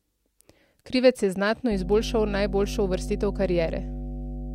Krivec je znatno izboljšal najboljšo uvrstitev kariere.